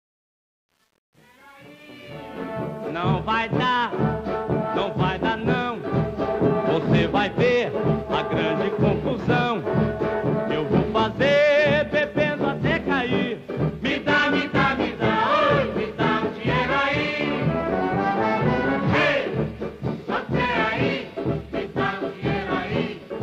me dá um dinheiro aí. Não vai dar, não vai dar não, você vai ver a grande conta.